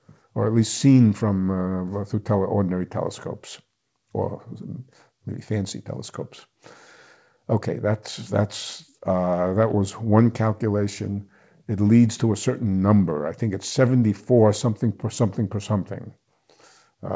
or at least seen from uh, through tele ordinary telescopes or maybe fancy telescopes. Okay, that's, that's, uh, that was one calculation. It leads to a certain number. I think it's 74 something per something per something.